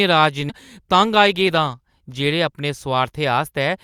राजनेताएं तंग आई गेदा आं जेह्ड़े अपने सोआर्थै आस्तै